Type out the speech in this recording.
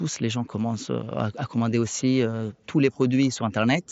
tous, les gens commencent à, commander aussi tous les produits sur Internet.